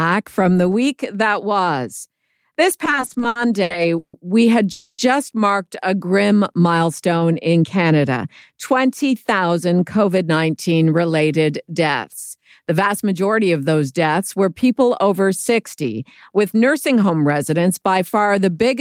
Back from the week that was. This past Monday, we had just marked a grim milestone in Canada 20,000 COVID 19 related deaths. The vast majority of those deaths were people over 60, with nursing home residents by far the biggest